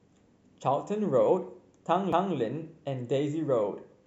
Charlton Road Tanglin and Daisy Road